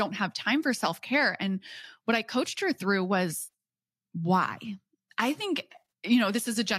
don't have time for self care. And what I coached her through was why. I think, you know, this is a